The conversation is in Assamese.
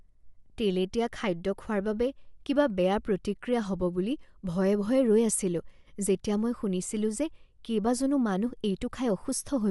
তেলেতীয়া খাদ্য খোৱাৰ বাবে কিবা বেয়া প্ৰতিক্ৰিয়া হ'ব বুলি ভয়ে ভয়ে ৰৈ আছিলো যেতিয়া মই শুনিছিলোঁ যে কেইবাজনো মানুহ এইটো খাই অসুস্থ